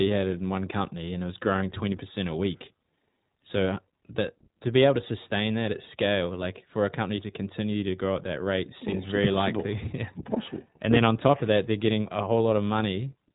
you had it in one company and it was growing 20% a week. So that to be able to sustain that at scale, like for a company to continue to grow at that rate, seems well, very impossible. likely. impossible. And yeah. then on top of that, they're getting a whole lot of money